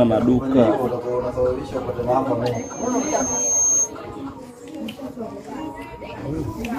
maduka.